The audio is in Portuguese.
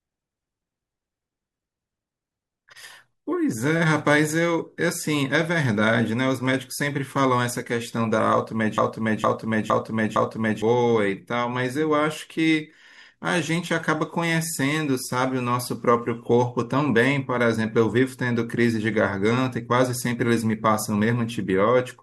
Pois é, rapaz, eu, eu, assim, é verdade, né? Os médicos sempre falam essa questão da automedicação boa e tal, mas eu acho que a gente acaba conhecendo, sabe, o nosso próprio corpo tão bem. Por exemplo, eu vivo tendo crise de garganta e quase sempre eles me passam mesmo antibiótico.